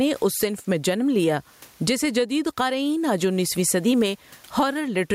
نے اس صنف میں جنم لیا جسے جدید قارئین آج انیسویں صدی میں ہارر